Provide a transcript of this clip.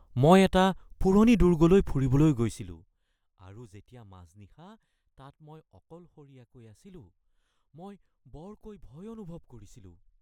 মই এটা পুৰণি দুৰ্গলৈ ফুৰিবলৈ গৈছিলোঁ আৰু যেতিয়া মাজনিশা তাত মই অকলশৰীয়াকৈ আছিলো, মই বৰকৈ ভয় অনুভৱ কৰিছিলোঁ।